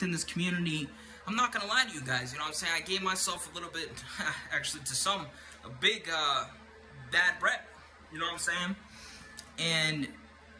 this community, I'm not going to lie to you guys. You know what I'm saying? I gave myself a little bit, actually to some, a big uh, bad rep. You know what I'm saying? And